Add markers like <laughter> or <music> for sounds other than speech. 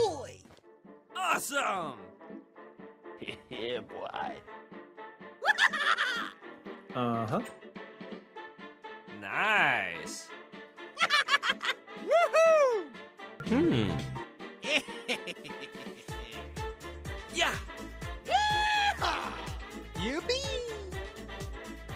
moly! Awesome! <laughs> yeah, boy. Uh-huh. Nice. Woohoo! Hmm. <laughs> yeah! You be.